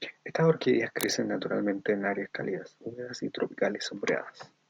Estas orquídeas crecen naturalmente en áreas cálidas, húmedas y tropicales sombreadas.